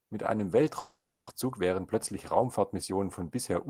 Mit einem Weltraumaufzug wären plötzlich Raumfahrtmissionen von bisher